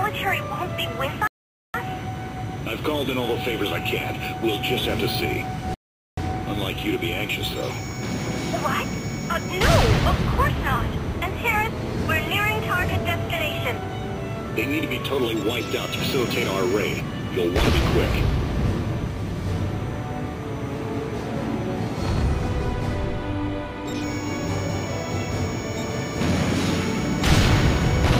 military won't be with us? I've called in all the favors I can. We'll just have to see. Unlike you to be anxious, though. What? Uh, no, of course not. Antares, we're nearing target destination. They need to be totally wiped out to facilitate our raid. You'll want to be quick.